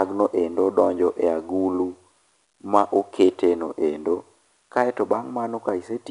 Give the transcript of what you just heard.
chagno endo donjo e agulu ma okete no endo. Kae to bang' mano ka